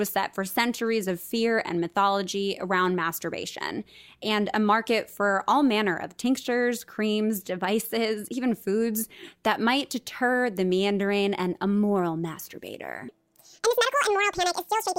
was set for centuries of fear and mythology around masturbation, and a market for all manner of tinctures, creams, devices, even foods that might deter the meandering and immoral masturbator. And this medical and moral panic is still shaping